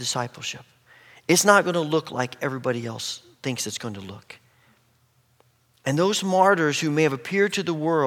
discipleship. It's not going to look like everybody else thinks it's going to look. And those martyrs who may have appeared to the world